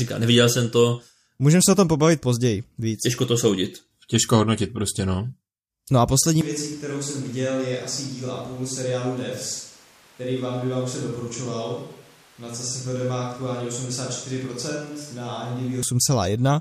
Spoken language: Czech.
říkám, neviděl jsem to, Můžeme se o tom pobavit později víc. Těžko to soudit. Těžko hodnotit prostě, no. No a poslední věcí, kterou jsem viděl, je asi díl a půl seriálu Devs, který vám dvěma už jsem doporučoval. Na CSFD má aktuálně 84%, na IMDb 8,1%